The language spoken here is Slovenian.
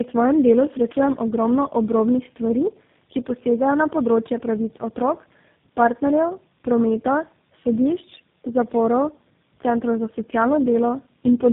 svojem delu srečujem ogromno obrobnih stvari, ki posegajo na področje pravic otrok, partnerjev, prometa, sodišč, zaporov, centrov za socialno delo in